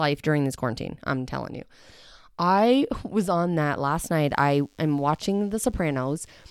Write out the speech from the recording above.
life during this quarantine. I'm telling you. I was on that last night. I am watching The Sopranos